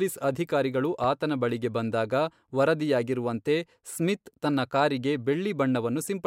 police ಅಧಿಕಾರಿಗಳು ಆತನ ಬಳಿಗೆ ಬಂದಾಗ, ವರದಿಯಾಗಿರುವಂತೆ, ಸ್ಮಿತ್ ತನ್ನ ಕಾರಿಗೆ ಬೆಳ್ಳಿ ಬಣ್ಣವನ್ನು